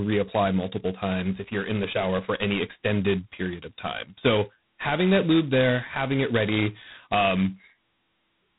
reapply multiple times if you're in the shower for any extended period of time. So having that lube there, having it ready, um,